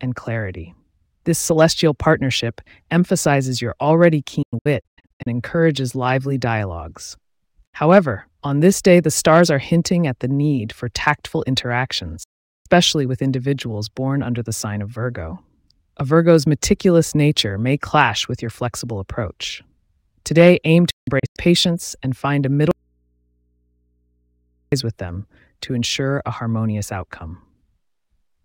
and clarity. This celestial partnership emphasizes your already keen wit and encourages lively dialogues. However, on this day, the stars are hinting at the need for tactful interactions, especially with individuals born under the sign of Virgo a Virgo's meticulous nature may clash with your flexible approach. Today, aim to embrace patience and find a middle arise with them to ensure a harmonious outcome.